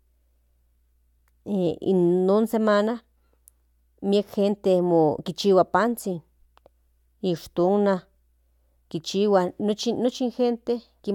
non semana miek gente kichihua panzhin ishtona kichihua nochi in gente